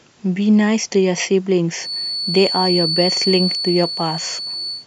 be nice to your siblings they're your best link to your past